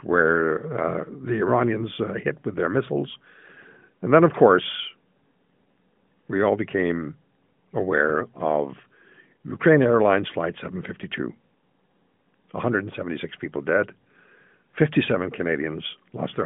where uh, the Iranians uh, hit with their missiles. And then, of course, we all became aware of Ukraine Airlines Flight 752. 176 people dead, 57 Canadians lost their